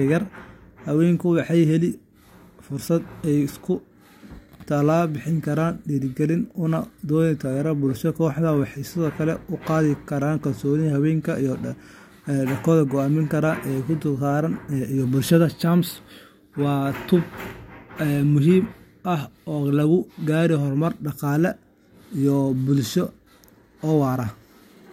yar-yar. Haweenku waxay helaan fursado ay iskula talo bixiyaan, is dhiirrigeliyaan, una noqdaan taageero bulsho. Kooxahan waxay sidoo kale kor u qaadaan kalsoonida haweenka iyo doorkooda go'aan qaadashada ee gudaha qoyska iyo bulshada. CHAMAska waa tub muhiim ah oo lagu gaari karo horumar dhaqaale iyo mid bulsho oo waara.